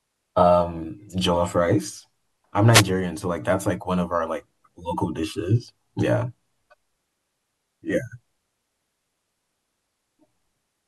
um jollof rice. I'm Nigerian, so like that's like one of our like local dishes. Yeah. Yeah.